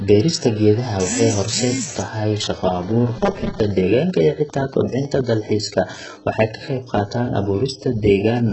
beerista geedaha waxay horseed u tahay shaqo abuur, qurxinta deegaanka iyo xitaa kobcinta dalxiiska. Waxay ka qayb qaataan abuurista deegaan